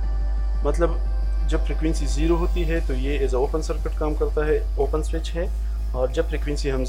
मतलब जब frequency zero होती है तो ये एज अ ओपन सर्किट काम करता है ओपन स्विच है और जब फ्रीक्वेंसी हम